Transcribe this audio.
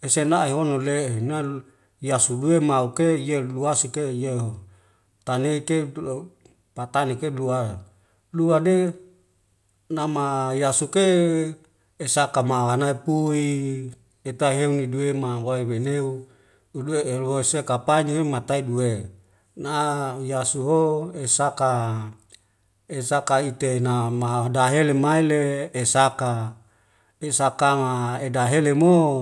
Esenae'e ohonele'e nail yasugue mauk ke yel luwaseke yeho tanei ke dulop patane keu blu a lua de nama yasuke esakama la nai pui etaheum iduwei ma wae weneu ulue'e woisekapaine eum mataide duwe na huyasoho esaka esaka iteina maha dahelem maile esaka esakama edahele mo